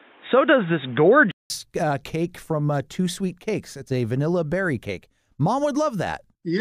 So does this gorgeous uh, cake from uh, Two Sweet Cakes. It's a vanilla berry cake. Mom would love that.